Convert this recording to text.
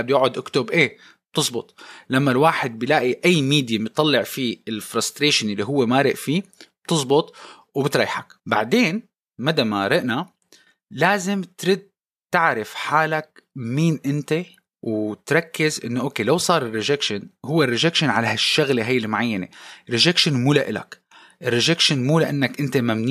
بدي اقعد اكتب ايه بتزبط لما الواحد بيلاقي اي ميديم بيطلع فيه الفرستريشن اللي هو مارق فيه بتزبط وبتريحك بعدين مدى ما رقنا لازم ترد تعرف حالك مين انت وتركز انه اوكي لو صار الريجكشن هو الريجكشن على هالشغله هي المعينه الريجكشن مو لك الريجكشن مو لانك انت ممنيح